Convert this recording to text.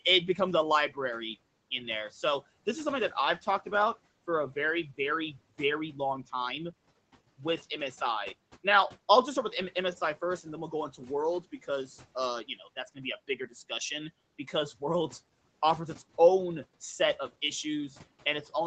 it becomes a library in there. So this is something that I've talked about for a very, very, very long time with MSI. Now, I'll just start with M- MSI first, and then we'll go into Worlds because, uh, you know, that's going to be a bigger discussion because Worlds offers its own set of issues and its own